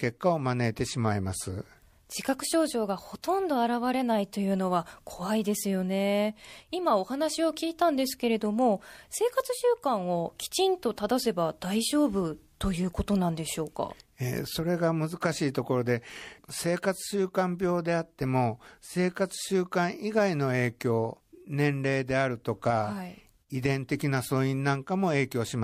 結果を招いてしまいます。自覚症状がほとんど現れないというのは怖いですよね。今お話を聞いたんですけれども、生活習慣をきちんと正せば大丈夫ということなんでしょうか。えー、それが難しいところで生活習慣病であっても生活習慣以外の影響年齢であるとか、はい、遺伝的な素因なんかも影響し